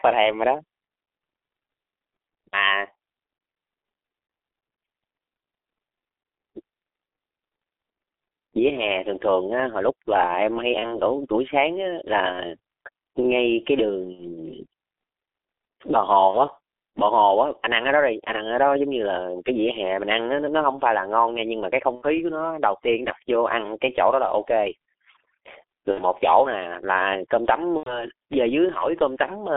là thèm rồi đó mà dĩa hè thường thường á hồi lúc là em hay ở buổi sáng á là ngay cái đường bờ hồ bờ hồ á anh ăn ở đó đi anh ăn ở đó giống như là cái vỉa hè mình ăn nó nó nó không phải là ngon nha nhưng mà cái không khí của nó đầu tiên đập vô ăn cái chỗ đó là ok là một chỗ nè là cơm tấm về dưới hỏi cơm tấm